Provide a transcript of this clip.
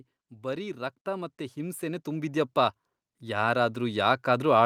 ಬರೀ ರಕ್ತ ಮತ್ತೆ ಹಿಂಸೆನೇ ತುಂಬಿದ್ಯಪ್ಪ. ಯಾರಾದ್ರೂ ಯಾಕಾದ್ರೂ